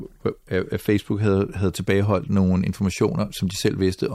at Facebook havde, havde tilbageholdt nogle informationer, som de selv vidste